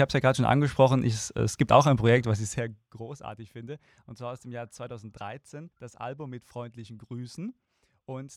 habe es ja gerade schon angesprochen, ich, es gibt auch ein Projekt, was ich sehr großartig finde, und zwar aus dem Jahr 2013, das Album mit freundlichen Grüßen. Und